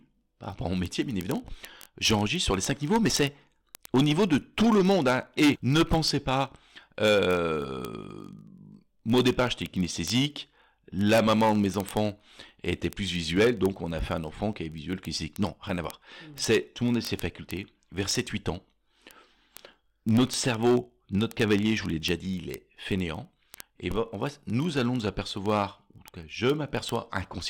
par rapport à mon métier, bien évidemment, j'enregistre sur les cinq niveaux, mais c'est au niveau de tout le monde. Hein. Et ne pensez pas euh, moi au départ j'étais kinesthésique, la maman de mes enfants était plus visuelle, donc on a fait un enfant qui est visuel, qui kinesthésique. Non, rien à voir. Mm. C'est tout le monde a ses facultés. Vers 7-8 ans, notre cerveau, notre cavalier, je vous l'ai déjà dit, il est fainéant. Et on va, nous allons nous apercevoir, en tout cas je m'aperçois inconsciemment,